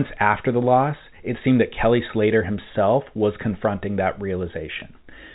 after the loss, it seemed that Kelly Slater himself was confronting that realization.